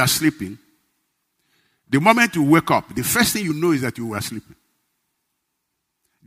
are sleeping, the moment you wake up, the first thing you know is that you were sleeping.